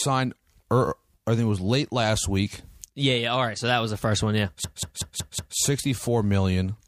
signed, or er, I think it was late last week. Yeah, yeah. All right. So that was the first one. Yeah, sixty-four million.